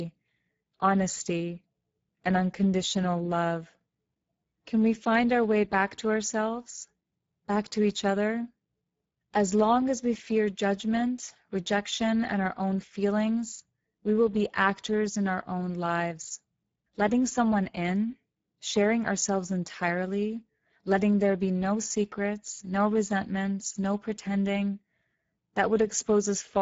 honesty, and unconditional love. Can we find our way back to ourselves, back to each other, as long as we fear judgment, rejection, and our own feelings, we will be actors in our own lives. Letting someone in, sharing ourselves entirely, letting there be no secrets, no resentments, no pretending, that would expose us